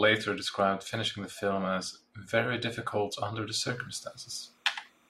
later described finishing the film as "very difficult under the circumstances".